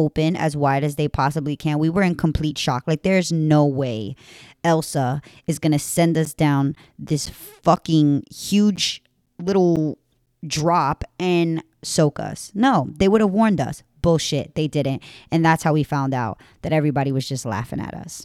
open as wide as they possibly can. We were in complete shock. Like, there's no way Elsa is going to send us down this fucking huge little drop and soak us. No, they would have warned us. Bullshit, they didn't. And that's how we found out that everybody was just laughing at us.